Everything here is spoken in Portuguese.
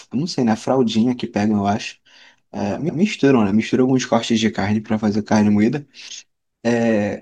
eu não sei, né? Fraldinha que pegam, eu acho. É, misturam, né? Misturam alguns cortes de carne pra fazer carne moída. É,